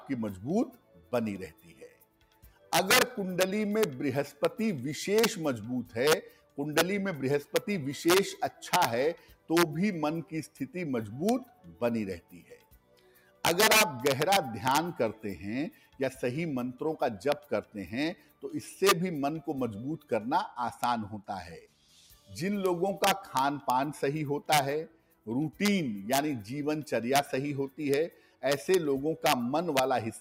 आपकी मजबूत बनी रहती है अगर कुंडली में बृहस्पति विशेष मजबूत है कुंडली में बृहस्पति विशेष अच्छा है तो भी मन की स्थिति मजबूत बनी रहती है अगर आप गहरा ध्यान करते हैं या सही मंत्रों का जप करते हैं तो इससे भी मन को मजबूत करना आसान होता है जिन लोगों का खान पान सही होता है रूटीन यानी जीवनचर्या सही होती है ऐसे लोगों का मन वाला